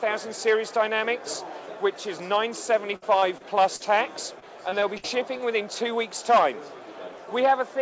series Dynamics, which is 975 plus tax, and they'll be shipping within two weeks' time. We have a thing